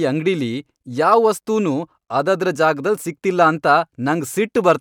ಅಂಗ್ಡಿಲಿ ಯಾವ್ ವಸ್ತುನೂ ಅದದ್ರ ಜಾಗ್ದಲ್ ಸಿಗ್ತಿಲ್ಲ ಅಂತ ನಂಗ್ ಸಿಟ್ ಬರ್ತಾ